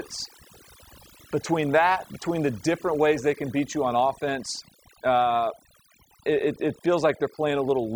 that between that, between the different ways they can beat you on offense, uh, it, it, feels like they're playing a little